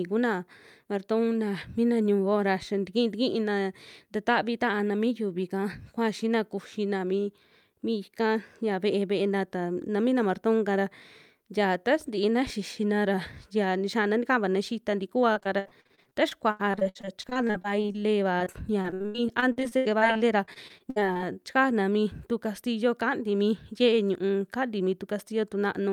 kuna marton na mina ñu'un yo'o ra xia tiki, tikina ta tavi taana mi yuvika kuaa xina kuxina mi miika ya ve'e. ve'ena ta mina martonka ra ya ta sintiina xixina ra yia nixiana nikavana xi'i itaa tukuaka ra, ta xikuaja ra ya chikana baile'va ña mii antes de que baile ra ñaa chikaana mi tu castillo kanti mi ye'e ñu'ú, kanti mitu castillo tu na'nu